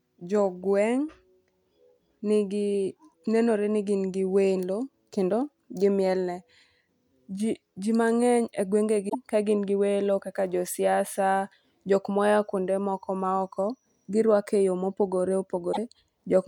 jogweng' nigi nenore ni gin gi welo kendo gimiel ne. Jii jii mang'eny e gwengegi ka gin gi welo kaka jo siasa , jok moya kuonde moko maoko girwake yoo mopogore opogore , jok